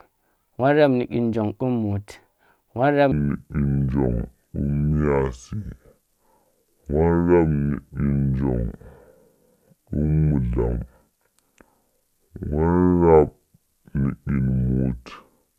won rab nu dyin njong ƙum mut, won rab nu dyin njong ƙum miyasi, won rab nu dyin njong ƙum mudlam, won rab nu dyin mut,